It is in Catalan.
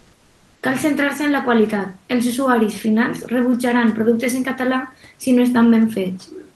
Cal centrar-se en la qualitat: els usuaris finals rebutjaran productes en català si no estan ben fets.